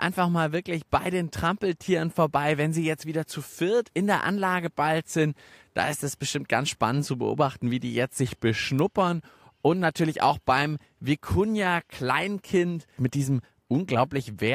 einfach mal wirklich bei den Trampeltieren vorbei, wenn sie jetzt wieder zu viert in der Anlage bald sind. Da ist es bestimmt ganz spannend zu beobachten, wie die jetzt sich beschnuppern. Und natürlich auch beim Vicunia Kleinkind mit diesem unglaublich